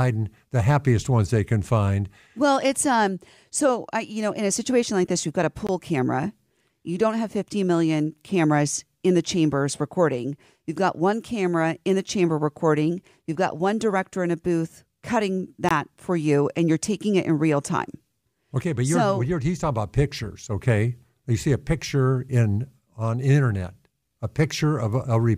Biden the happiest ones they can find. Well, it's um so I, you know in a situation like this you've got a pool camera. You don't have 50 million cameras in the chambers recording. You've got one camera in the chamber recording. You've got one director in a booth cutting that for you and you're taking it in real time. Okay, but you're, so, you're, he's talking about pictures, okay? You see a picture in on internet, a picture of a, a